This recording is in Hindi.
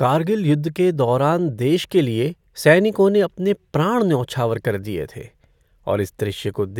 कारगिल युद्ध के दौरान देश के लिए सैनिकों ने अपने प्राण न्यौछावर कर दिये थे और इस दृश्य को